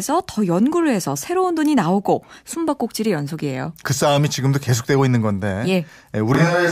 위해서 더 연구를 해서 새로운 돈이 나오고 숨바꼭질의 연속이에요. 그 싸움이 지금도 계속되고 있는 건데 예. 예 우리나라에서는 위조 지폐가 얼마나 나오고